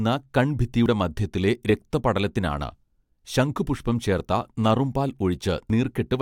കൺഭിത്തിയുടെ മദ്ധ്യത്തിലെ രക്തപടലത്തിനാണ് ശംഖുപുഷ്പം ചേർത്ത നറുംപാൽ ഒഴിച്ച് നീർകെട്ട്